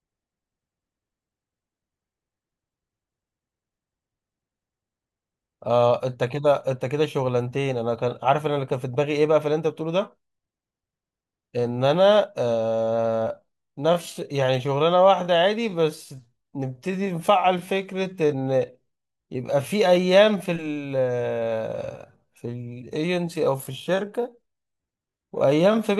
آه أنت كده أنت كده شغلانتين أنا كان عارف إن أنا كان في دماغي إيه بقى في اللي أنت بتقوله ده؟ إن أنا آه نفس يعني شغلانة واحدة عادي بس نبتدي نفعل فكرة إن يبقى في أيام في ال في الايجنسي أو في الشركة وايام في